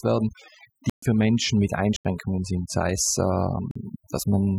werden, die für Menschen mit Einschränkungen sind. Sei es, ähm, dass man